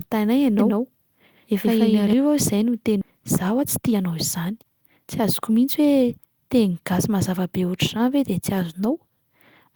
manontany ahy ianao? Efa in'arivo aho izay no niteny Izaho ho'aho tsy tia anao izany, tsy azoko mihitsy hoe teny gasy mazava be ohatr'izany ve de tsy azonao,